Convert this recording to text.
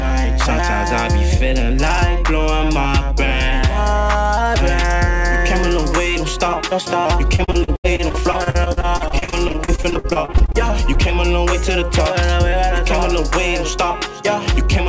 Sometimes I be feeling like blowing my brain. You came a long way, don't stop, don't stop. You came a long way, don't flop. You came a long way from the block. You came a long way to the top. You came a long way, don't stop. You came